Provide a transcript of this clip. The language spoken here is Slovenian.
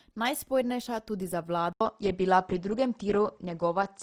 Najspornejša, tudi za vlado, je bila pri drugem tiru njegova